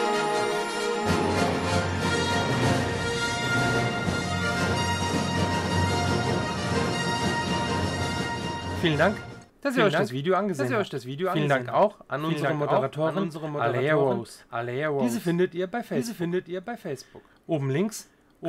Vielen Dank, dass ihr euch das Video angesehen habt. Vielen Dank auch an unsere Moderatorin Alea Rose. Diese findet ihr bei Facebook.